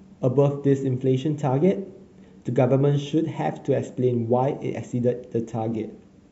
above this inflation target the government should have to explain why it exceeded the target